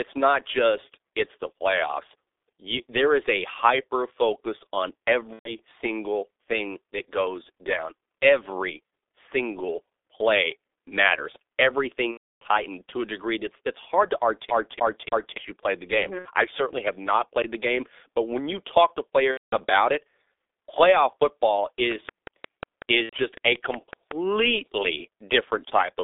it's not just it's the playoffs. You, there is a hyper focus on every single thing that goes down. Every single play matters. Everything heightened to a degree that's it's hard to articulate you played the game. Mm-hmm. I certainly have not played the game, but when you talk to players about it, playoff football is is just a complete completely different type of